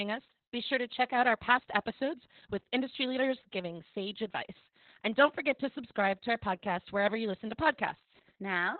us, be sure to check out our past episodes with industry leaders giving sage advice. And don't forget to subscribe to our podcast wherever you listen to podcasts. Now,